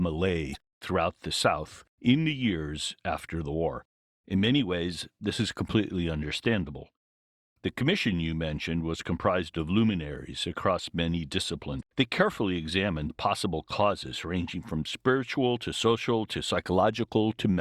malaise throughout the South in the years after the war. In many ways, this is completely understandable. The commission you mentioned was comprised of luminaries across many disciplines. They carefully examined possible causes ranging from spiritual to social to psychological to